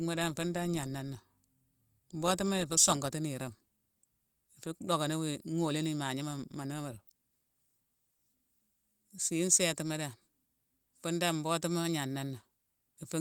dan fun dan gna nané. Mbotuma ifu songati niiroom ma. Ifu dockani wu ngholéne imagna ma manobre. Siinsétima dan fun dan mbotuma gna nané ifu